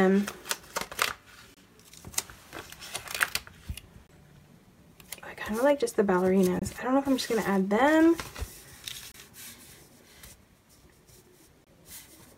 them. I kind of like just the ballerinas. I don't know if I'm just going to add them